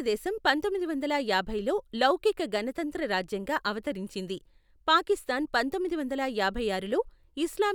భారతదేశం పంతొమ్మిది వందల యాభైలో లౌకిక గణతంత్ర రాజ్యంగా అవతరించింది, పాకిస్థాన్ పంతొమ్మిది వందల యాభై ఆరులో ఇస్లామిక్